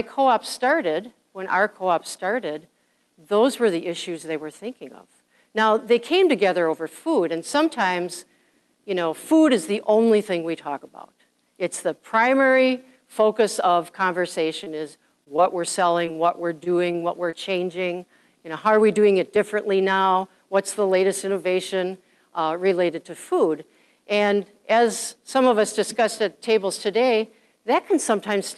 co op started, when our co op started, those were the issues they were thinking of. Now, they came together over food, and sometimes, you know, food is the only thing we talk about. It's the primary focus of conversation is what we're selling, what we're doing, what we're changing. You know, how are we doing it differently now? What's the latest innovation uh, related to food? And as some of us discussed at tables today, that can sometimes